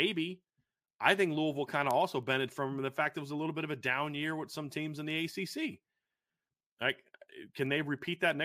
Maybe. I think Louisville kind of also benefited from the fact it was a little bit of a down year with some teams in the ACC. Like, eh, can they repeat that